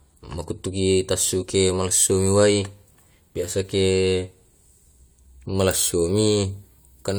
makuttuki tassungke malessuki wai. Biasake malessumi kan